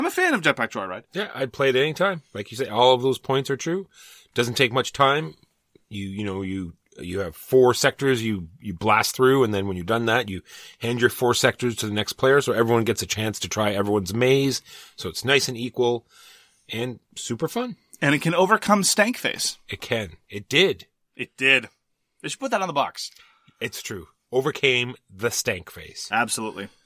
a fan of Jetpack Joyride. Yeah, I'd play it any time. Like you say, all of those points are true. Doesn't take much time. You you know you you have four sectors you you blast through, and then when you've done that, you hand your four sectors to the next player, so everyone gets a chance to try everyone's maze. So it's nice and equal, and super fun. And it can overcome Stank Face. It can. It did. It did. They should put that on the box. It's true overcame the stank face. Absolutely.